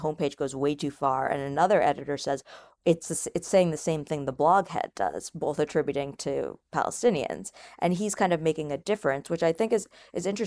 homepage goes way too far, and another editor says it's it's saying the same thing the blog head does, both attributing to Palestinians, and he's kind of making a difference, which I think is is interesting